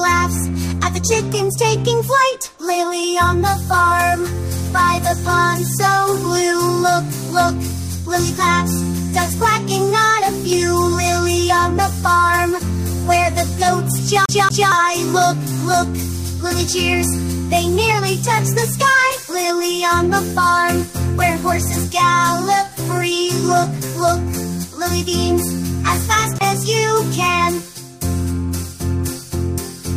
laughs at the chickens taking flight. Lily on the farm by the pond so blue. Look, look, Lily claps, ducks quacking on a few. Lily on the farm where the goats jump high. Look, look, Lily cheers, they nearly touch the sky. Lily on the farm where horses gallop free. Look, look, Lily beams as fast as you can.